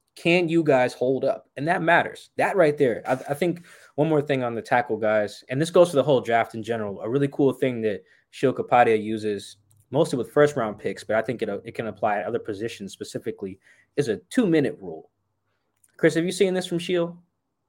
Can you guys hold up? And that matters. That right there. I, I think one more thing on the tackle guys, and this goes for the whole draft in general. A really cool thing that Sheil Kapadia uses mostly with first round picks, but I think it, it can apply at other positions specifically, is a two minute rule. Chris, have you seen this from Sheil?